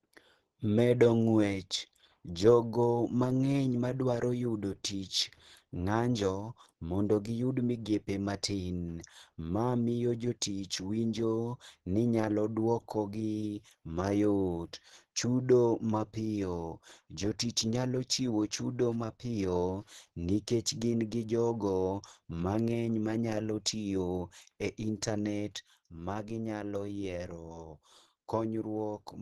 Medo ng'wech: jogo mang'eny madwaro yudo tich ng'anjo mondo giyud migepe matin. Ma miyo jotich winjo ni nyalo dwokogi mayot. Chudo mapiyo: jotich nyalo chiwo chudo mapiyo nikech gin gi jogo mang'eny ma nyalo tiyo e internet ma ginyalo yiero. Konyruok